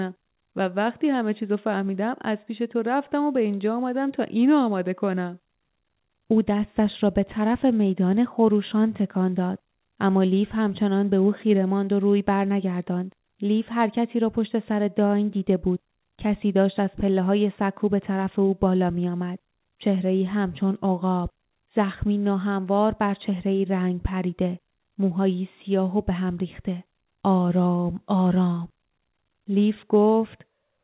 و وقتی همه چیزو فهمیدم از پیش تو رفتم و به اینجا آمدم تا اینو آماده کنم. او دستش را به طرف میدان خروشان تکان داد. اما لیف همچنان به او خیره ماند و روی برنگرداند. لیف حرکتی را پشت سر داین دیده بود. کسی داشت از پله های سکو به طرف او بالا می آمد. چهره ای همچون عقاب، زخمی ناهموار بر چهره ای رنگ پریده، موهایی سیاه و به هم ریخته. آرام آرام لیف گفت